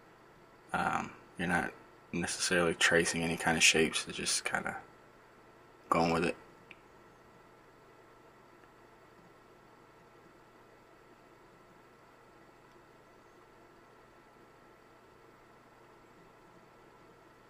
Um, you're not necessarily tracing any kind of shapes. It's just kind of going with it.